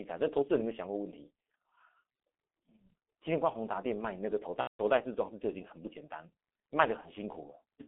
材，那投资人有没有想过问题？今天逛宏达店卖那个头戴头戴式装置就已经很不简单，卖的很辛苦了，